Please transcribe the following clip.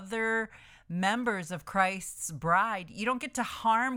other members of Christ's bride. You don't get to harm